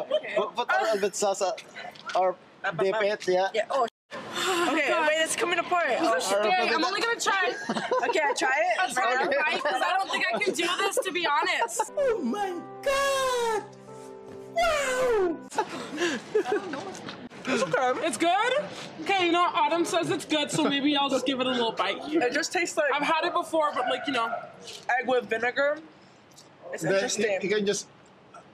okay. We'll put a oh. little bit salsa or dip it. Yeah. Yeah. Oh. oh. Okay, God. wait, it's coming apart. Oh, okay, I'm only gonna try. okay, I try it. i am try okay. it right because I don't think I can do this to be honest. Oh my God! Wow! It's okay. It's good? Okay, you know, Autumn says it's good, so maybe I'll just give it a little bite here. It just tastes like. I've had it before, but like, you know, egg with vinegar. It's then interesting. You can just